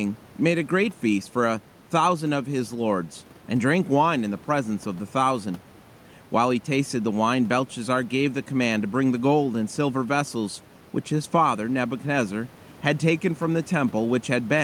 made a great feast for a thousand of his lords, and drank wine in the presence of the thousand. While he tasted the wine, Belshazzar gave the command to bring the gold and silver vessels which his father Nebuchadnezzar had taken from the temple which had been